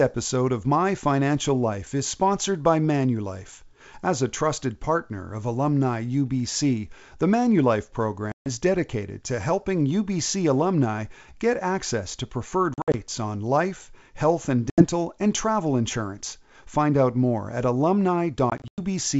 episode of My Financial Life is sponsored by Manulife. As a trusted partner of alumni UBC, the Manulife program is dedicated to helping UBC alumni get access to preferred rates on life, health and dental, and travel insurance. Find out more at